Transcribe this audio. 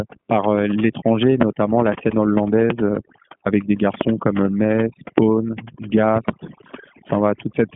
par l'étranger, notamment la scène hollandaise, avec des garçons comme Metz, Pawn, Gasp. Enfin voilà, toute cette